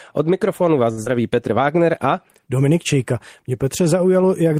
Od mikrofonu vás zdraví Petr Wagner a Dominik Čejka. Mě Petře zaujalo, jak